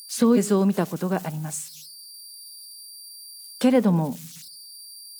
そ像を見たことがありますけれども